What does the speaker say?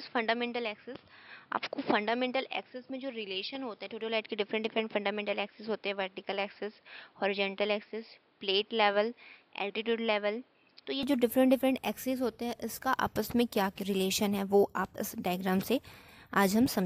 is fundamental axes आपको fundamental axes में जो रिलेशन होता है टूडोलाइट के डिफरेंट डिफरेंट फंडामेंटल एक्सेस होते हैं vertical axes horizontal axes plate level altitude level तो ये जो डिफरेंट डिफरेंट एक्सेस होते हैं इसका आपस में क्या रिलेशन है वो आप इस डायग्राम से आज हम